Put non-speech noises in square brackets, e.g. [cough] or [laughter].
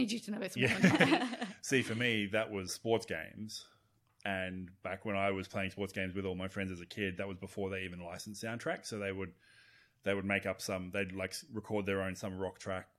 need you to know this. Yeah. [laughs] [laughs] See, for me, that was sports games, and back when I was playing sports games with all my friends as a kid, that was before they even licensed soundtracks. So they would they would make up some. They'd like record their own some rock track